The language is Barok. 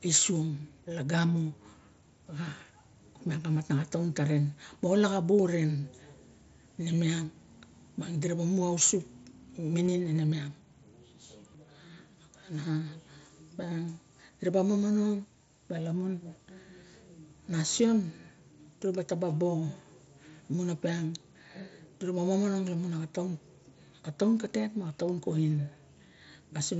xataun tarn ma olaxa bo ren nemiang mu asup minin miang duraba mimonong ma lamun nasioion fura ba taba bo lamun opian diraba